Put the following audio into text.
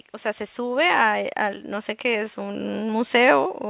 o sea, se sube a- al, no sé qué es, un museo o